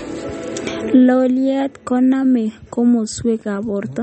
Loliot koname komaswek ab borto